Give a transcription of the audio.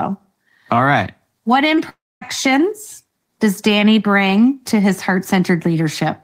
though. All right. What imperfections does Danny bring to his heart centered leadership?